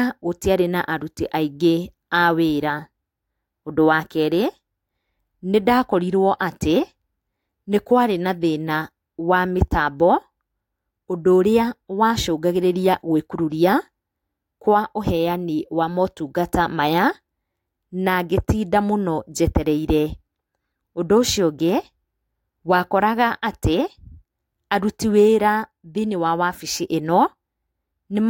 gũtiarĩ na aruti aingĩ a wĩra. Ũndũ wa kerĩ, nĩ ndakorirwo atĩ, nĩ kwarĩ na thĩna wa mĩtambo, Ũndũ ũrĩa wacũngagĩrĩria gwĩkururia kwa ũheani wa motungata maya, na ngĩtinda mũno njetereire. Ũndũ ũcio ũngĩ, wakoraga atĩ, aruti wĩra thĩ-inĩ wa wabici ĩno, nĩ